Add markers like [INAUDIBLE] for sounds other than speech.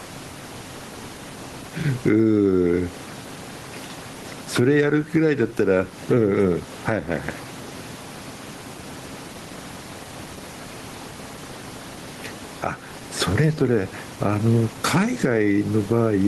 [LAUGHS] うーん。それやるくらいだったら、うんうん。はいはいはい。あ、それそれ、あの、海外の場合、